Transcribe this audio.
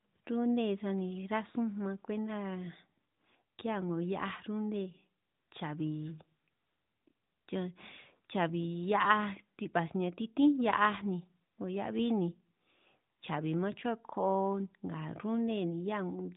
Rune sani ránj sun man kwenta kihia 'ngo hia'aj rune, chabij riñan cha'bij hia'aj ti'pas ni titín hia'aj ni 'ngo hia'aj 'bí ni cha'bij man chuhua koo nga rune ni hia 'ngo